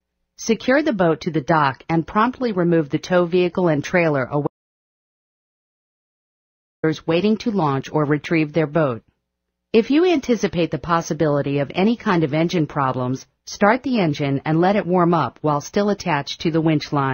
Secure the boat to the dock and promptly remove the tow vehicle and trailer away boaters waiting to launch or retrieve their boat. If you anticipate the possibility of any kind of engine problems, Start the engine and let it warm up while still attached to the winch line.